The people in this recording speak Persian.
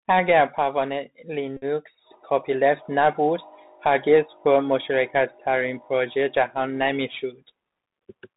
اگر پروانه لینوکس کپیلفت نبود هرگز پر مشارکتترین پروژه جهان نمیشد